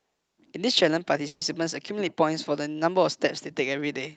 in this challenge participants accumulate points for the number of steps they take every day